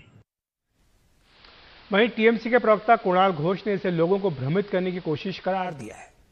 ভাই টিএমসি के प्रवक्ता कुणाल घोष ने इसे लोगों को भ्रमित करने की कोशिश करार दिया है